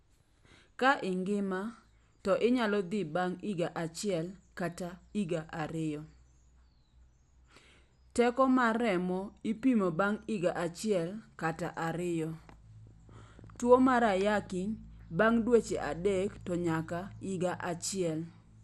Ka ingima to inya dhi bang' higa achiel kata higa ariyo. Teko mar remo ipimo bang' higa achiel kata ariyo. Tuo mar ayaki bang' dweche adek to nyaka higa achiel.